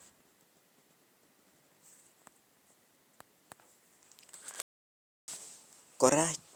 Korak